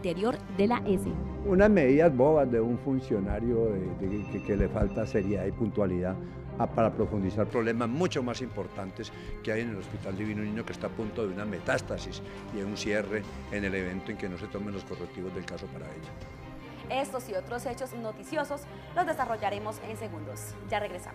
interior de la S unas medidas bobas de un funcionario que, le falta seriedad y puntualidad para profundizar problemas mucho más importantes que hay en el Hospital Divino Niño que está a punto de una metástasis y de un cierre en el evento en que no se tomen los correctivos del caso para ella. Estos y otros hechos noticiosos los desarrollaremos en segundos. Ya regresamos.